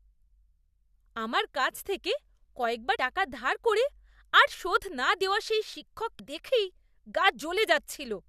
আমার কাছ থেকে কয়েকবার টাকা ধার করে আর শোধ না দেওয়া সেই শিক্ষককে দেখেই গা জ্বলে যাচ্ছিল।